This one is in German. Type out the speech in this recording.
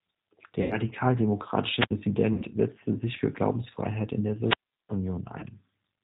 Der radikaldemokratische Dissident setzte sich für Glaubensfreiheit in der Sowjetunion ein.